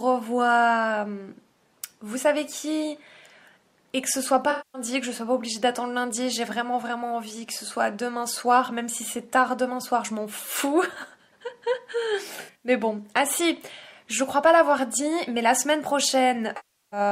revois hum, vous savez qui et que ce soit pas lundi, que je sois pas obligée d'attendre lundi, j'ai vraiment vraiment envie que ce soit demain soir, même si c'est tard demain soir, je m'en fous. mais bon, ah si, je crois pas l'avoir dit, mais la semaine prochaine, euh,